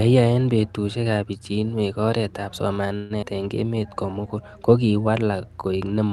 iyai eng' petushek ab pichinwek oret ab somanet eng'emet komugul ko kiwalak koek nemapo